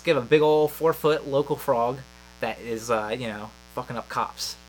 give a big old four foot local frog that is uh, you know, fucking up cops.